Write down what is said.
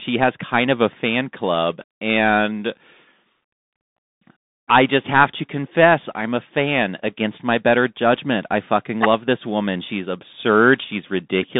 she has kind of a fan club and I just have to confess, I'm a fan against my better judgment. I fucking love this woman. She's absurd. She's ridiculous.